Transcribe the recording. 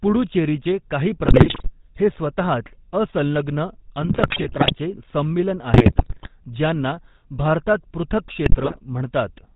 पुडुचेरीचे काही प्रदेश हे स्वतहाच असंलग्न अंतरक्षेत्राचे सम्मीलन आहेत, ज्यांना भारतात 'पृथक क्षेत्र' म्हणतात.